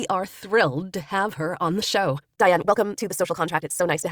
are thrilled to have her on the show. Dian, welcome to the social contract. It's so nice to